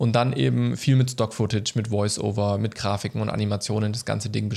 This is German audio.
und dann eben viel mit Stock-Footage, mit Voice-Over, mit Grafiken und Animationen das ganze Ding